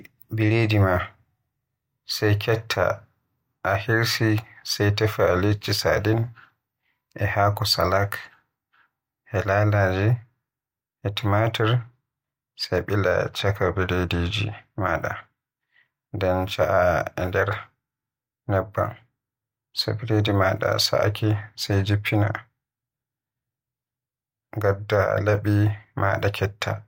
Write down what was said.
biredi ma sai ketta a hirsi sai tefa liddi sadin, e haako salak, e lalaje, e tumatur, sai bila caaka birediji maada nden ca'aa e nder nebban. So biridi maada sa'ake sai jiffina ngadda laabi maada ketta.